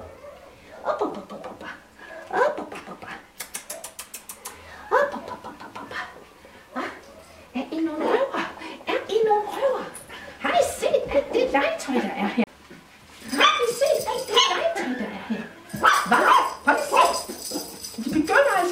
Op, op, op, op, op. Op, op, op, op. Op, op, op, op, op, op. Er I nogle røver? Er I nogle røver? Har I set alt det legetøj, der er her? Har I set at det legetøj, der er her? Hvad? Har I set? De begynder altså